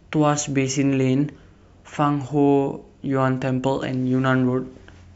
Tuas Basin Lane Fang Huo Yuan Temple and Yunnan Road